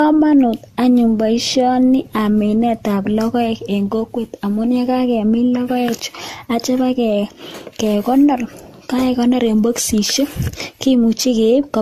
kamanut anyun boisioni bo minet ab logoek en kokwet amun yekakemin logoek chu aitya ba kekonor en bokisisiek kemuche keib